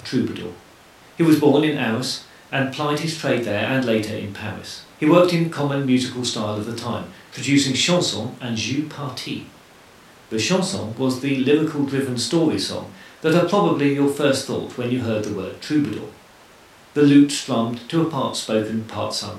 troubadour. He was born in Arras and plied his trade there and later in Paris. He worked in a common musical style of the time, producing chansons and jeux partis the chanson was the lyrical driven story song that are probably your first thought when you heard the word troubadour. The lute strummed to a part spoken, part sung